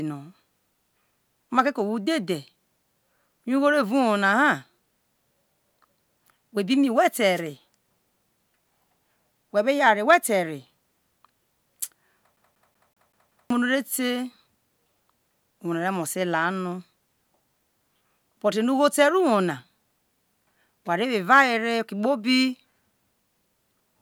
no omaki ko we udhe dhe yo ugho ro evao uwo na na we bi mi we te re we yare we te re muo no re te umo na re mose la no but no ugho te ro uwo na ware wo evawere oke kpobi